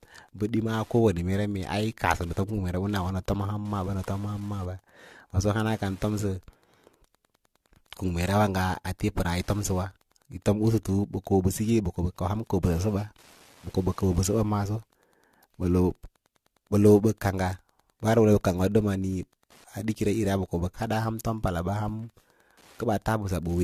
Bə ɗimas kowane meera ma kung meeranawâ nə fomaa ham maa ba nə fomaa ham maa ba waso kan tom sə kung meerawa nga ate pəraa yifomsəwa yi fom usutu ɓə ko ɓə siki kə ko ham sək mbəsa sə ɓa ɓə ko ɓə kəu mbəsə ɓa maaso ɓə loo ɓə kangga ɓə baarəsə ɓə kungga a ɗīkira ira bə ko ɓə kad ahan fom pala a hankə ɓaa taa mbəsa ɓə